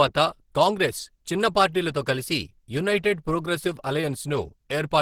తర్వాత, కాంగ్రెస్ చిన్న పార్టీలతో కలిసి యునైటెడ్ ప్రోగ్రెసివ్ అలయన్స్ను ఏర్పాటు